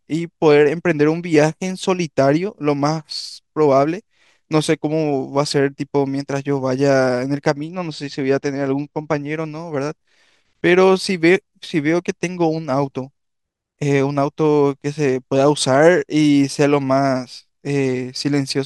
Y poder emprender un viaje en solitario, lo más probable. No sé cómo va a ser, tipo, mientras yo vaya en el camino, no sé si voy a tener algún compañero no, ¿verdad? Pero si ve, si veo que tengo un auto, eh, un auto que se pueda usar y sea lo más eh, silencioso